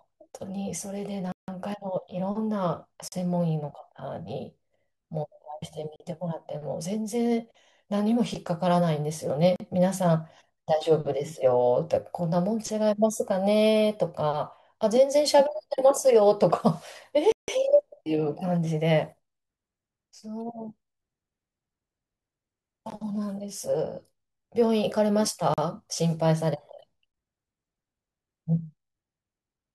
本当にそれで何回もいろんな専門医の方にもうお会いしてみてもらっても全然何も引っかからないんですよね。皆さん大丈夫ですよとか、こんなもん違いますかねとか、あ、全然喋ってますよとか、えー、っていう感じで。そう、そうなんです。病院行かれました心配され